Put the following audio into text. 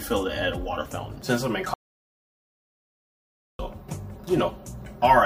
refill it at a water fountain. Since I'm in so, you know. Alright,